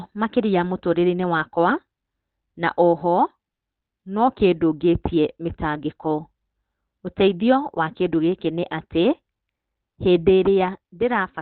makĩria mũtũrĩre-inĩ wakwa, na o ho, no kĩndũngĩtie mĩtangĩko. Ũteithio wa kĩndũ gĩkĩ nĩ atĩ, hĩndĩ ĩrĩa ndĩrabatara